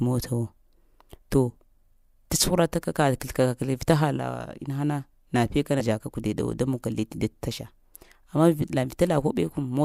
mita wo to tətsuhurata ka, ka kəzlka kəlzlifta vita hala inahana napee kana dzaka kudeɗa wo da monka letti da tasha, amma vita vita la koɓe aŋ